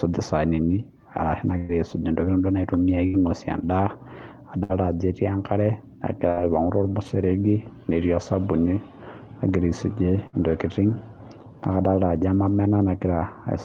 aisuj isaani arashu intoking' duo naitumaki ainosie endaa, adolita ajo etii enkare nagira aipang'u tormuseregi netii osabuni ogira aisujui intokitin, naa kadolita ajo emama ena nagira aisuj